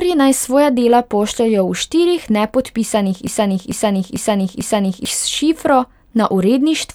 naj svoja dela pošljejo v štirih nepodpisanih s šifro, na uredništvo